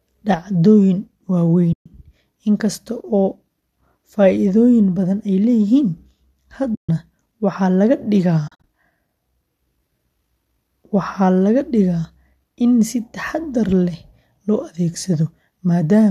dhacdooyin waaweyn. Inkasta oo faa’iidooyin badan ay leeyihiin, haddana waxaa laga digaa in si taxaddar leh loo adeegsado, maadaama